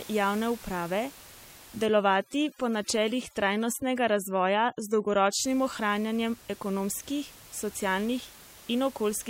javne uprave, delovati po načelih trajnostnega razvoja z dolgoročnim ohranjanjem ekonomskih, socialnih in okoljskih